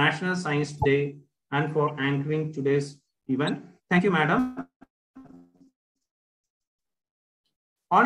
National Science Day and for anchoring today's event. Thank you, madam. On